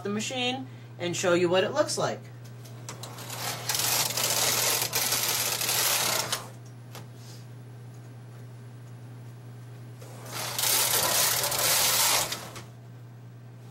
the machine and show you what it looks like.